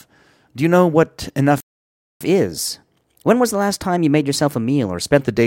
Do you know what enough is? When was the last time you made yourself a meal or spent the day